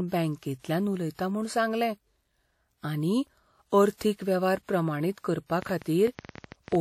बँकेंतल्यान उलयता म्हूण सांगलें आनी अर्थीक वेव्हार प्रमाणीत करपा खातीरओटीपी